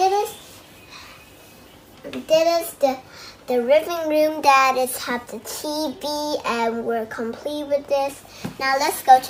this is this is the, the living room that is have the TV and we're complete with this. Now let's go to